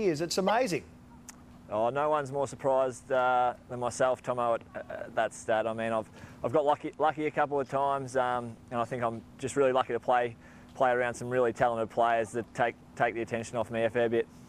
years. It's amazing. Oh, no one's more surprised uh, than myself, Tomo, at, at, uh, that stat. I mean, I've, I've got lucky, lucky a couple of times, um, and I think I'm just really lucky to play, play around some really talented players that take, take the attention off me a fair bit.